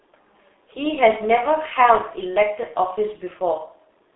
he has never held elected office before